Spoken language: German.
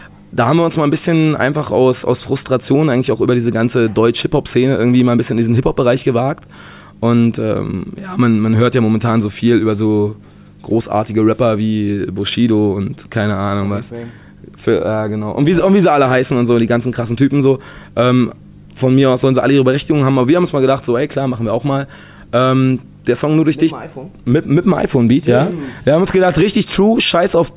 da haben wir uns mal ein bisschen einfach aus, aus Frustration eigentlich auch über diese ganze Deutsch-Hip-Hop-Szene irgendwie mal ein bisschen in diesen Hip-Hop-Bereich gewagt. Und ähm, ja, man, man hört ja momentan so viel über so großartige Rapper wie Bushido und keine Ahnung was. Für, äh, genau. Und wie, und wie sie alle heißen und so, die ganzen krassen Typen so. Ähm, von mir aus sollen sie alle ihre Berechtigung haben, aber wir haben uns mal gedacht, so, ey, klar, machen wir auch mal. Ähm, der Song nur durch mit dich. Dem iPhone? Mit, mit dem iPhone-Beat, ja. Mhm. Wir haben uns gedacht, richtig true, scheiß auf